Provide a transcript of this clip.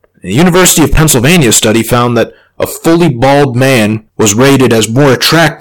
A University of Pennsylvania study found that a fully bald man was rated as more attractive,